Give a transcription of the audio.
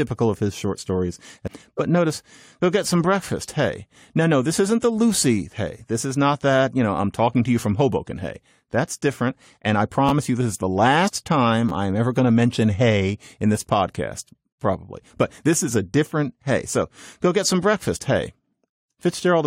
typical of his short stories at But notice they'll get some breakfast. Hey, no, no, this isn't the Lucy. Hey, this is not that, you know, I'm talking to you from Hoboken. Hey, that's different. And I promise you, this is the last time I am ever going to mention hey in this podcast, probably. But this is a different hey. So go get some breakfast. Hey. Fitzgerald